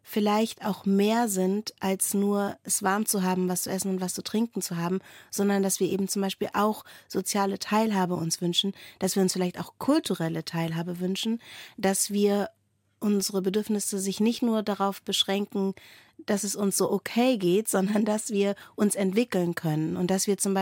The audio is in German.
vielleicht auch mehr sind, als nur es warm zu haben, was zu essen und was zu trinken zu haben, sondern dass wir eben zum Beispiel auch soziale Teilhabe uns wünschen, dass wir uns vielleicht auch kulturelle Teilhabe wünschen, dass wir unsere Bedürfnisse sich nicht nur darauf beschränken, dass es uns so okay geht, sondern dass wir uns entwickeln können und dass wir zum